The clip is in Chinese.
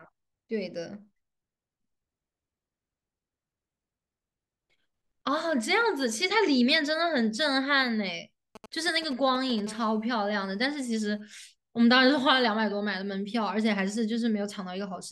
对的。哦，这样子，其实它里面真的很震撼呢，就是那个光影超漂亮的。但是其实我们当时是花了两百多买的门票，而且还是就是没有抢到一个好时